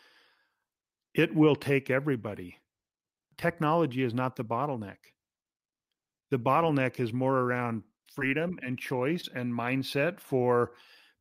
it will take everybody. Technology is not the bottleneck. The bottleneck is more around freedom and choice and mindset for